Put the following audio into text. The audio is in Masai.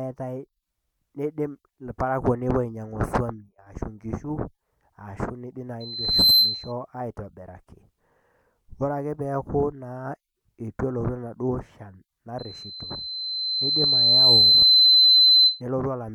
neidim ilparakuo nepuo ainyang' isuam arashu inkishu. Aashu naji neitu eshumisho aitobiraki. Ore ake peaku eitu elotu enaduo shan naripito, neidim ayau, nelotu